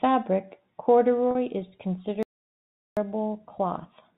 fabric, corduroy is considered durable cloth.